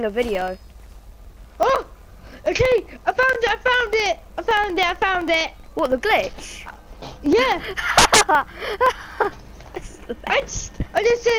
a video. Oh! Okay, I found it, I found it! I found it, I found it! What, the glitch? Yeah! I just, I just